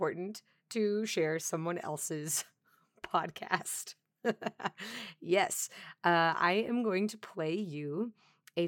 important to share someone else's podcast. yes, uh, I am going to play you a